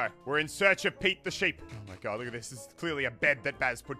We're in search of Pete the sheep. Oh my God, look at this. This is clearly a bed that Baz put